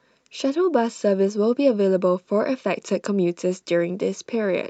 shuttle bus service will be available for affected commuters during this period